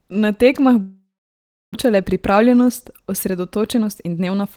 Na tekmah odločale pripravljenost, osredotočenost in dnevna